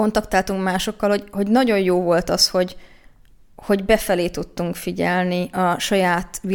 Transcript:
kontaktáltunk másokkal, hogy, hogy nagyon jó volt az, hogy, hogy befelé tudtunk figyelni, a saját